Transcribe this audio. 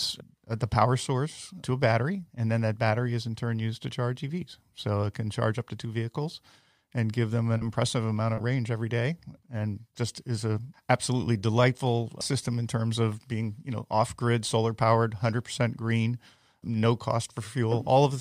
uh, the power source to a battery, and then that battery is in turn used to charge EVs. So it can charge up to two vehicles and give them an impressive amount of range every day and just is a absolutely delightful system in terms of being, you know, off-grid, solar powered, 100% green, no cost for fuel. All of the